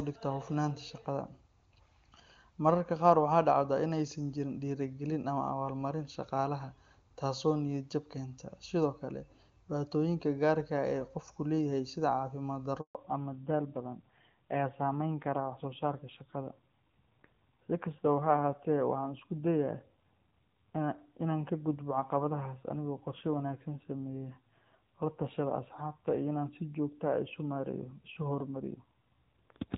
dhigta hufnaanta shaqada. Mararka qaar waxaa dhacda in aysan jirin dhiirigelin ama abaalmarin shaqaalaha, taasoo niyad-jab keenta. Sidoo kale, dhibaatooyinka gaarka ah ee qofku leeyahay sida caafimaad darro ama daal badan ayaa saameyn kara wax soo saarka shaqada. Si kastaba ha ahaatee, waxaan isku dayaa in aan ka gudbo caqabadahaas anigoo qorshe wanaagsan sameeya, la tashada asxaabta, iyo inaan si joogto ah isu horumariyo.